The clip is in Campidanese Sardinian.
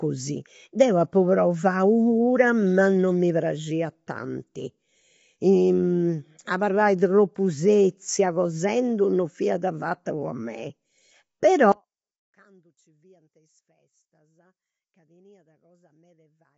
cosiri. Deu apu provau pura ma non mi praxiat tanti. Abarrai tropu setzia cosendi non fiat fata po mei. Però candu nci fiant is festas, ca teniat cosas medas de fai